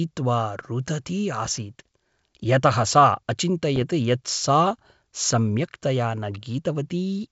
गीत्वा रुदती आसीत् यतः सा अचिन्तयत् यत् सा सम्यक्तया न गीतवती